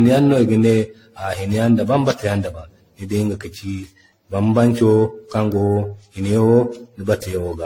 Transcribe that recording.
hini yanno igane hiniyan da ban batayan da ban. Ni dii iga ka ci banbanco kaŋ go hiniyoŋda batayano ga.